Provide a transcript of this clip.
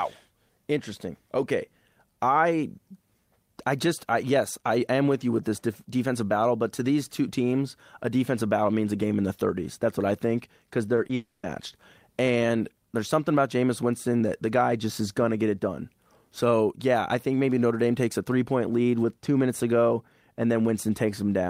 Interesting. Okay. I. I just, I, yes, I am with you with this def- defensive battle, but to these two teams, a defensive battle means a game in the 30s. That's what I think because they're evenly matched. And there's something about Jameis Winston that the guy just is going to get it done. So yeah, I think maybe Notre Dame takes a three point lead with two minutes to go, and then Winston takes them